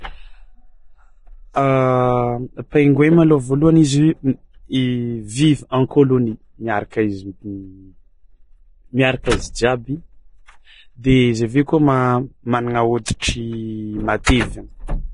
Pingouin malôha voalohany izy m- i- vive en colonie miaraka izy to- miaraka izy jiaby de izy avy eo koa ma- managna hôditry mateviny